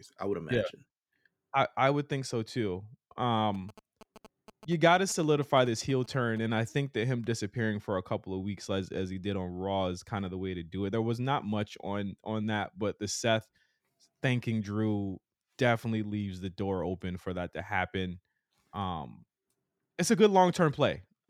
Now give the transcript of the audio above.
I would imagine. Yeah. I I would think so too. Um, you got to solidify this heel turn, and I think that him disappearing for a couple of weeks, as as he did on Raw, is kind of the way to do it. There was not much on on that, but the Seth thanking Drew definitely leaves the door open for that to happen. Um, it's a good long term play.